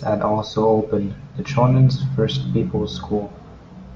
had also opened the Shonan First People's School.